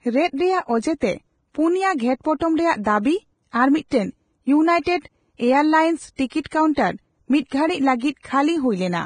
ᱨᱮᱫ ᱨᱮᱭᱟᱜ ᱚᱡᱮᱛᱮ, ᱯᱩᱱᱭᱟ ᱜᱷᱮᱴᱯᱚᱴᱚᱢ ᱨᱮᱭᱟᱜ ᱫᱟᱵᱤ ᱟᱨ ᱢᱤᱫᱴᱟᱝ ᱤᱭᱩᱱᱟᱭᱴᱮᱰ ᱮᱭᱟᱨᱞᱟᱭᱥᱮᱱᱥ ᱴᱤᱠᱤᱴ ᱠᱟᱣᱩᱱᱴᱟᱨ ᱢᱤᱫᱜᱷᱟᱲᱤᱡᱽ ᱞᱟᱜᱤᱫ ᱠᱷᱟᱹᱞᱤ ᱦᱩᱭ ᱞᱮᱱᱟ ᱾